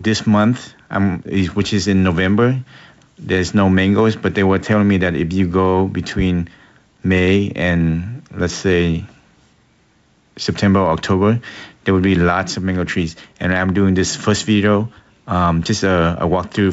this month, I'm, which is in November, there's no mangoes, but they were telling me that if you go between May and let's say September or October, there would be lots of mango trees. And I'm doing this first video, um, just a, a walkthrough